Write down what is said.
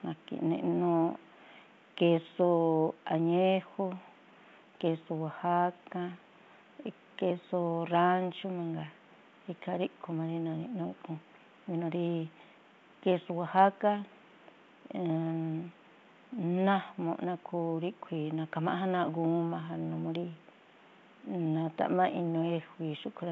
jún késú añéjú, késú oajáká, késú ránchú mangaa. Ikhaa ríꞌkhui̱ má rí na̱ni̱ꞌnúúꞌ ikhúún. Wéno̱ rí késú oajácá, najmu̱ꞌ nakhu ríꞌkhui̱, na̱kha̱máꞌján náa̱ꞌ guma ja, numuu rí na̱ta̱ꞌmáꞌ inuu e̱jui̱i xúꞌkhui̱ rá.